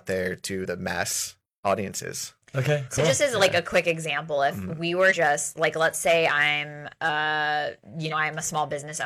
there to the mass audiences. Okay. Cool. So just as like yeah. a quick example, if mm-hmm. we were just like let's say I'm uh you know, I'm a small business